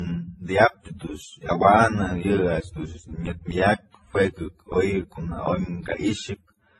tedyap dux yawanë yë a'ax dux myëtmëdyakpë juek oyëk ko'o najk oy ka i'ixëk